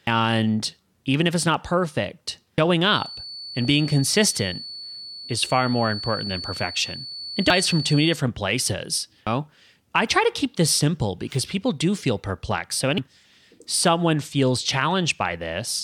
And even if it's not perfect, showing up and being consistent is far more important than perfection. And don't advice from too many different places, know? I try to keep this simple because people do feel perplexed. So someone feels challenged by this,